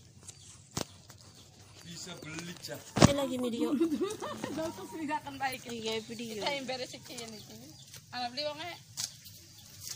Ini lagi video. Iya video. Kita yang beres itu. Anak beli wongnya.